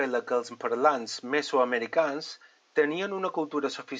revela que els parlants mesoamericans tenien una cultura